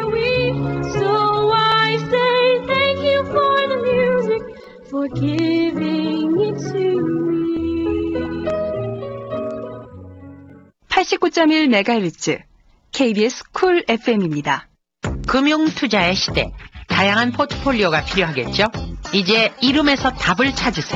f o r g i v 89.1MHz KBS 쿨 FM입니다. 금융투자의 시대, 다양한 포트폴리오가 필요하겠죠? 이제 이름에서 답을 찾으세요.